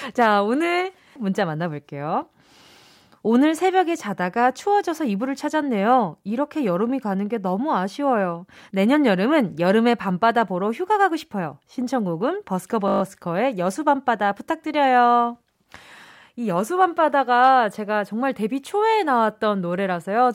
자, 오늘 문자 만나볼게요. 오늘 새벽에 자다가 추워져서 이불을 찾았네요. 이렇게 여름이 가는 게 너무 아쉬워요. 내년 여름은 여름의 밤바다 보러 휴가 가고 싶어요. 신청곡은 버스커버스커의 여수밤바다 부탁드려요. 이 여수 밤바다가 제가 정말 데뷔 초에 나왔던 노래라서요.